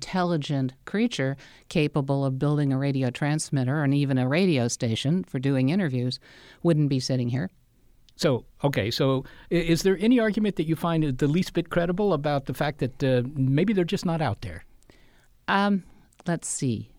intelligent creature capable of building a radio transmitter and even a radio station for doing interviews wouldn't be sitting here. So, okay, so is there any argument that you find the least bit credible about the fact that uh, maybe they're just not out there? Um, let's see.